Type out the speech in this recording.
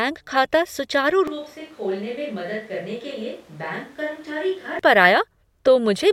bank खाता सुचारू रूप से खोलने में मदद करने के लिए बैंक कर्मचारी घर पर आया तो मुझे